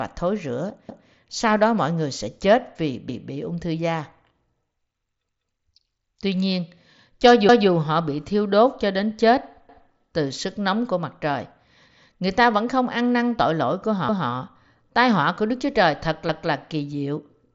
thối rữa. Sau đó mọi người sẽ chết vì bị ung thư da. Tuy nhiên, cho dù họ bị thiêu đốt cho đến chết từ sức nóng của mặt trời, người ta vẫn không ăn năn tội lỗi của họ. Tai họa của Đức Chúa Trời thật là kỳ diệu.